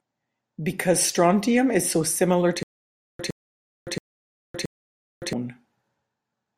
Because strontium is so similar to bone.